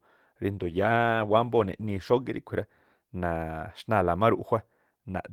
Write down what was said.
ríndoo̱ yáá wámboo̱ neꞌnii̱ xógí ríꞌkhui rá, naxnáa̱la má ruꞌjua.